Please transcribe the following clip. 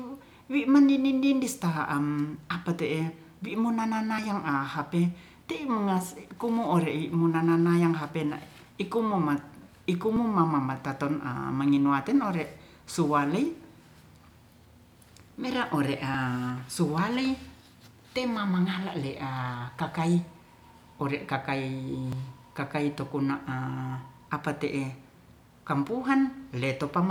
wi manindi-nidi sta am apa te'e bi mononai-nai hang ape ti' mengaseh kumore'e munanayang hape na'iku mu ikumumamat taton a manginuwaten ore' suwalei mera'ore'a suwalei tema mangalahle'a kakai ore'kakai kakaitokun na'a apa te'e kampuhan leto